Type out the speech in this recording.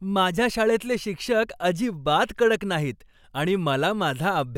माझ्या शाळेतले शिक्षक अजिबात कडक नाहीत आणि मला माझा